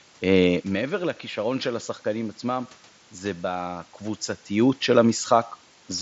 מעבר לכישרון של השחקנים עצמם, זה בקבוצתיות של המשחק, זה